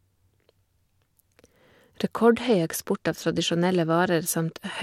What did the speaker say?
Rekordhøy eksport av tradisjonelle varer samt